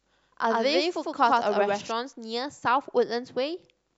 are there food courts or restaurants near South Woodlands Way